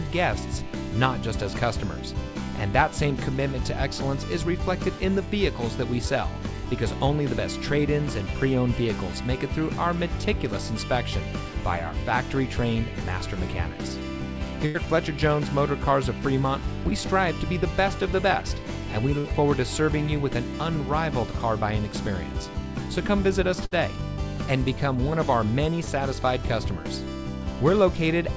guests, not just as customers. And that same commitment to excellence is reflected in the vehicles that we sell, because only the best trade ins and pre owned vehicles make it through our meticulous inspection by our factory trained master mechanics. Here at Fletcher Jones Motor Cars of Fremont, we strive to be the best of the best, and we look forward to serving you with an unrivaled car buying experience. So come visit us today and become one of our many satisfied customers. We're located